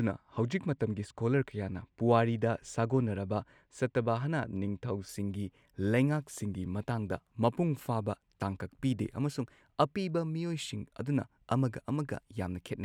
ꯑꯗꯨꯅ ꯍꯧꯖꯤꯛ ꯃꯇꯝꯒꯤ ꯁ꯭ꯀꯣꯂꯔ ꯀꯌꯥꯅ ꯄꯨꯋꯥꯔꯤꯗ ꯁꯥꯒꯣꯟꯅꯔꯕ ꯁꯇꯚꯍꯅ ꯅꯤꯡꯊꯧꯁꯤꯡꯒꯤ ꯂꯩꯉꯥꯛꯁꯤꯡꯒꯤ ꯃꯇꯥꯡꯗ ꯃꯄꯨꯡ ꯐꯥꯕ ꯇꯥꯡꯀꯛ ꯄꯤꯗꯦ ꯑꯃꯁꯨꯡ ꯑꯄꯤꯕ ꯃꯤꯑꯣꯏꯁꯤꯡ ꯑꯗꯨꯅ ꯑꯃꯒ ꯑꯃꯒ ꯌꯥꯝꯅ ꯈꯦꯠꯅꯩ꯫